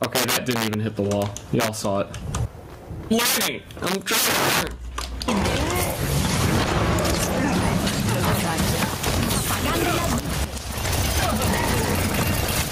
Okay, that didn't even hit the wall. Y'all saw it. Learning! I'm trying to learn.